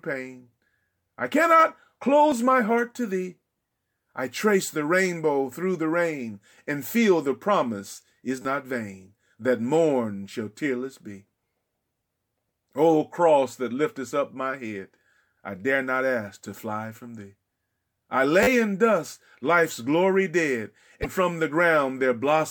pain, I cannot Close my heart to thee. I trace the rainbow through the rain and feel the promise is not vain that morn shall tearless be. O cross that liftest up my head, I dare not ask to fly from thee. I lay in dust life's glory dead, and from the ground there